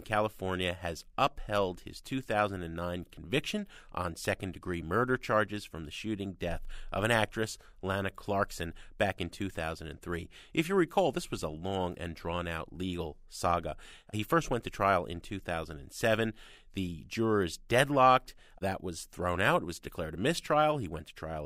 California has upheld his 2009 conviction on second degree murder charges from the shooting death of an actress, Lana Clarkson, back in 2003. If you recall, this was a long and drawn out legal saga. He first went to trial in 2007. The jurors deadlocked. That was thrown out. It was declared a mistrial. He went to trial